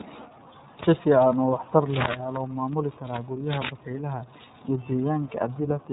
Si fiican oo waxtar leh ayaa loo maamuli karaa guriyaha bakaylaha iyo degaanka haddii la